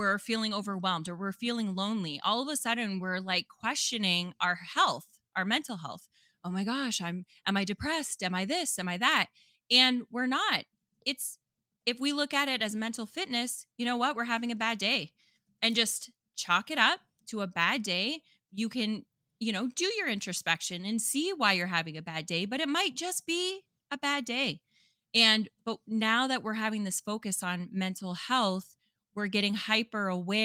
we're feeling overwhelmed or we're feeling lonely, all of a sudden we're like questioning our health, our mental health. Oh my gosh, I'm am I depressed? Am I this? Am I that? And we're not. It's if we look at it as mental fitness, you know what? We're having a bad day and just chalk it up to a bad day you can, you know, do your introspection and see why you're having a bad day, but it might just be a bad day. And, but now that we're having this focus on mental health, we're getting hyper aware